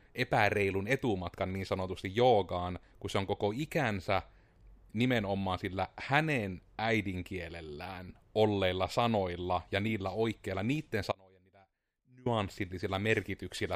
epäreilun etumatkan niin sanotusti joogaan, kun se on koko ikänsä nimenomaan sillä hänen äidinkielellään olleilla sanoilla ja niillä oikeilla, niiden nyanssillisilla merkityksillä